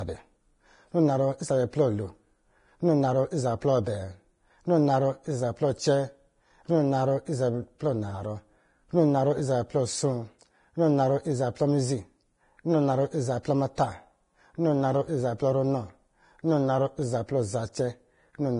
zabɛ, runo narɔ ɔsɔ̄ zabɛ plɔ lo, runo narɔ ɔsɔ̄ zabɛ plɔ abɛɛ, runo narɔ ɔsɔ̄ zabɛ plɔ acɛɛ, runo narɔ ɔsɔ̄ zabɛ plɔ narɔ asoo, runo narɔ ɔsɔ̄ zabɛ plɔ mizi, runo narɔ ɔsɔ̄ zabɛ plɔ muta, runo narɔ ɔsɔ̄ zabɛ plɔ runɔ, runo narɔ ɔsɔ̄ zabɛ plɔ zacɛ, runo